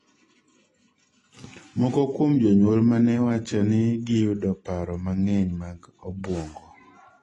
moko kuom jonyuol mane wacho ni giyudo paro mang'eny' mag obuongo